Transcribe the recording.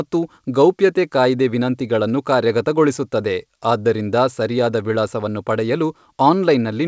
ಮತ್ತು ಗೌಪ್ಯತೆ ಕಾಯಿದೆ ವಿನಂತಿಗಳನ್ನು ಕಾರ್ಯಗತಗೊಳಿಸುತ್ತದೆ, ಆದ್ದರಿಂದ ಸರಿಯಾದ ವಿಳಾಸವನ್ನು ಪಡೆಯಲು ಆನ್ಲೈನ್ನಲ್ಲಿ